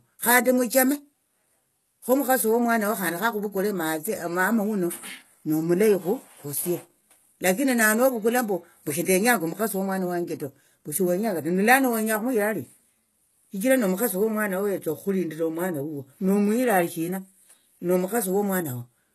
khandi muchame khomukhasi wo mwano ho khandi khakhuvukule mathe mama huno nomulayi khu khusie lakini nawe novukula mbu mbu shindenyanga omukhasi wo mwana wanje ta mbu shiwenyanga ta nilano wenyenga okhumuyira halishi shichira nomukhasi womwanao yetsa okhulindira omwana huo nomuhira halishina nomukhasi womwanaho